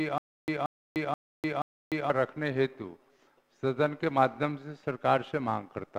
पर रखने हेतु सदन के माध्यम से सरकार से मांग करता